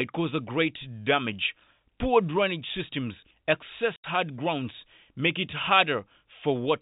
might cause a great damage Poor drainage systems, excess hard grounds make it harder for water